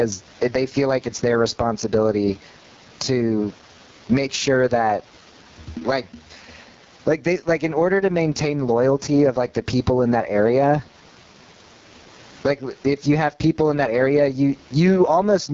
because they feel like it's their responsibility to make sure that like like they like in order to maintain loyalty of like the people in that area like if you have people in that area you you almost